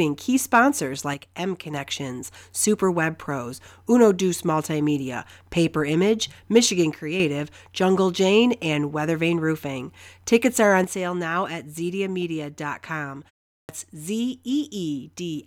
key sponsors like M Connections, Super Web Pros, Uno Deuce Multimedia, Paper Image, Michigan Creative, Jungle Jane, and Weathervane Roofing. Tickets are on sale now at zeediamedia.com. That's Z E E D